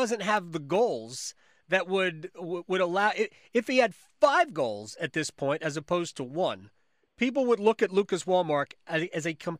doesn't have the goals that would would allow if he had five goals at this point as opposed to one. People would look at Lucas Wallmark as a